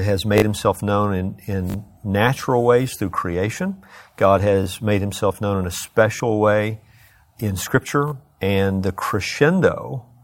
has made himself known in, in natural ways through creation. God has made himself known in a special way in Scripture. And the crescendo